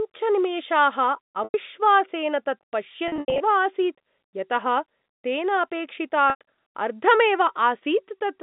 पञ्च निमेषाः अविश्वासेन तत् पश्यन्नेव आसीत्, यतः तेन अपेक्षितात् अर्धमेव आसीत् तत्।